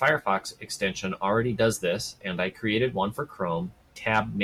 Firefox extension already does this, and I created one for Chrome, Tab